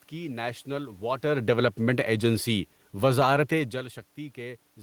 کی National Water Development Agency وزارت جل شکتی کے